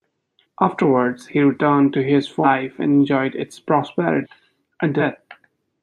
Afterwards he returned to his former life and enjoyed its prosperity until death.